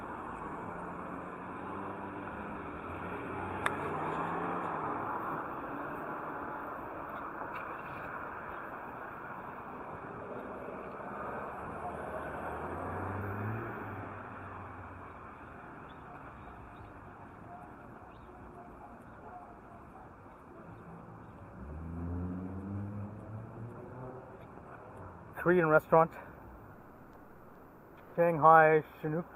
Korean restaurant, Shanghai Shinuku